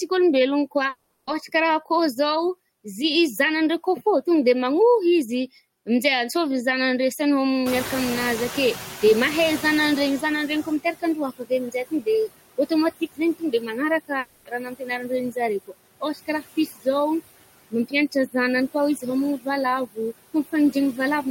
antsika olombelogno kôa. ôhatra karaha akôho zaô, zi-i-zanany ndray kô fô to nde magno hizy aminje antsôviny zanany ndre asegny m-miaraka aminazy ake. De mahay zanany ndregny, zanany ndregny kôa miteraka andro hafa aminje to nde ôtômatiky zaigny to nde manaraka raha nampianarin-dreniny kôa. Ohatra karaha piso zao mampianatra an-janany kôao izy hamogno valavo.fomba fanendrigny valavo-mande